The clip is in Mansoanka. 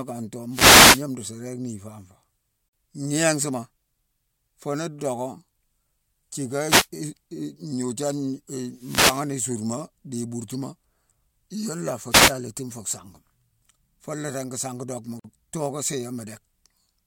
kan ntoo, mburu mmiigna ndi si ringi nhifan fo. Ngninsima, fune docka jické-i-i-i gnojane-i-ibanghane i surma di i burtuma, yune a fu taalitine fu sangema. Funa ringi sange dockma dooké siyomma déck.